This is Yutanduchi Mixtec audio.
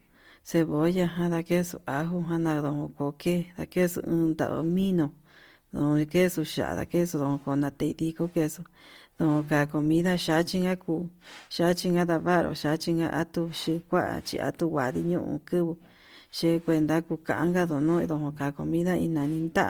cebolla, ndakexu ajo jan ndanun koke ndakexu uun ndau mino ndo'o ndakexu ya'á ndakexu onatediko kexo'o ndon jan comida yachinga kuu yachinga ndavanro ndachinga atuchi kuachi atu nguadi ñon kuu che kuenka kuu kuanda ndon nduedon kua comida naninta